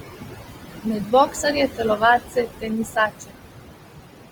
Med boksarje, telovadce, tenisače.